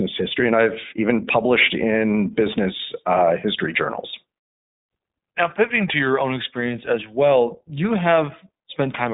history. And I've even published in business uh, history journals. Now, pivoting to your own experience as well, you have spent time